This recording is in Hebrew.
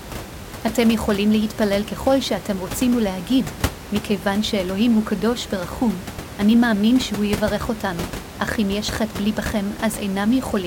אתם יכולים להתפלל ככל שאתם רוצים ולהגיד, מכיוון שאלוהים הוא קדוש ורחום, אני מאמין שהוא יברך אותנו, אך אם יש חטא בלי בכם, אז אינם יכולים